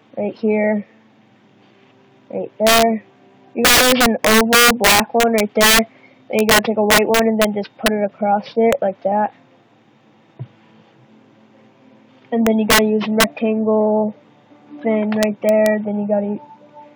right here, right there. You gotta use an oval black one right there, and you gotta take a white one and then just put it across it like that. And then you gotta use rectangle thin right there, then you gotta